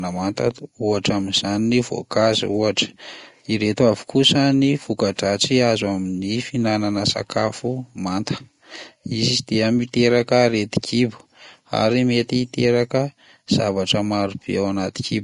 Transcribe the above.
manta ohatra amin'izany ny voankzao ohatra; ireto avy kosa ny voka-dratsy azo amin'ny fihinanana sakafo: izy dia miteraka aretin-kibo ary mety hiteraka zavatra maro be ao anaty kibo